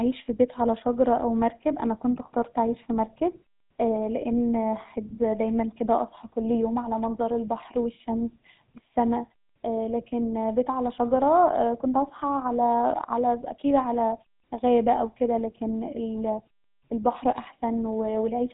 اعيش في بيت علي شجره أو مركب انا كنت اخترت اعيش في مركب لان دايما احب اصحي كل يوم علي منظر البحر والشمس والسما لاكن بيت علي شجره كنت هصحي علي اكيد علي غايه اوي كدا لاكن ال ال البحر احسن والعيشه